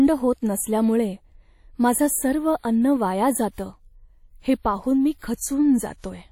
होत नसल्यामुळे माझं सर्व अन्न वाया जातं हे पाहून मी खचून जातोय.